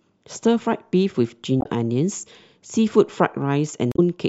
stir fry beef with Ginger Onions seafood Fried Rice and mooncake